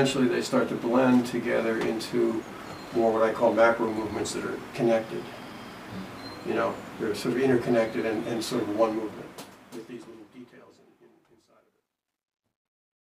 eventually they start to blend together into more what I call macro movements that are connected. You know, they're sort of interconnected and, and sort of one movement with these little details in, in, inside of it.